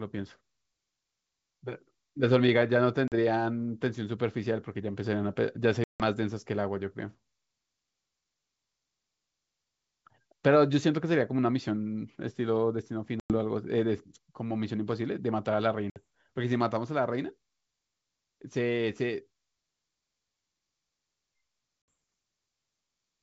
lo pienso. Pero Las hormigas ya no tendrían tensión superficial porque ya empezarían a pe- ya serían más densas que el agua, yo creo. Pero yo siento que sería como una misión estilo Destino Final o algo, eh, de- como Misión Imposible, de matar a la reina. Porque si matamos a la reina, se, se,